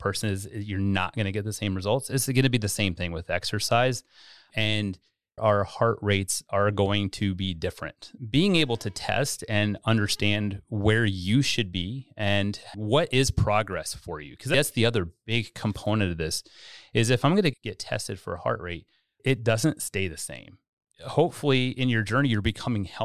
person is, you're not going to get the same results. It's going to be the same thing with exercise and our heart rates are going to be different. Being able to test and understand where you should be and what is progress for you because that's the other big component of this is if I'm going to get tested for heart rate, it doesn't stay the same. Hopefully in your journey you're becoming